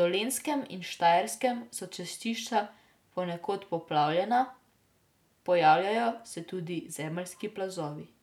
Dolenjskem in Štajerskem so cestišča ponekod poplavljena, pojavljajo se tudi zemeljski plazovi.